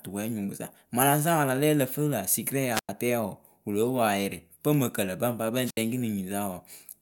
tuwɛnyuŋkpɨ sa. maŋ ala zaŋ wʊ alalɛ wǝ ǝlǝfɨ lä sɩkɩria alatɛ wɔɔ wɨlo poŋ ayɩrɩ pɨŋ mɨ kǝlǝ baŋpa pɨŋtɛŋ ŋkiniŋ nyisa wɔɔ